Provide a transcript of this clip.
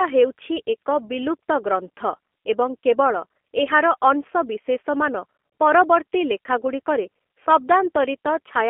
ହେଉଛି ଏକ ବିଲୁପ୍ତ ଗ୍ରନ୍ଥ, ଏବଂ କେବଳ ଏହାର ଅଂଶବିଶେଷମାନ ପରବର୍ତ୍ତୀ ଲେଖାଗୁଡ଼ିକରେ ଶବ୍ଦାନ୍ତରିତ